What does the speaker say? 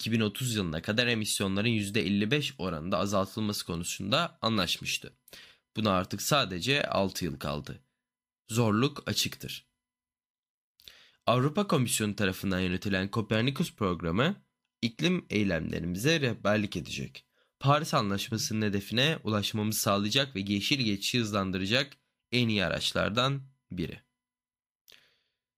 2030 yılına kadar emisyonların %55 oranında azaltılması konusunda anlaşmıştı. Buna artık sadece 6 yıl kaldı. Zorluk açıktır. Avrupa Komisyonu tarafından yönetilen Kopernikus programı iklim eylemlerimize rehberlik edecek. Paris Anlaşması'nın hedefine ulaşmamızı sağlayacak ve yeşil geçişi hızlandıracak en iyi araçlardan biri.